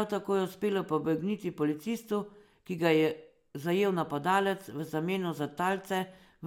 tako je uspelo pobegniti policistu, ki ga je zajel napadalec v zameno za talce,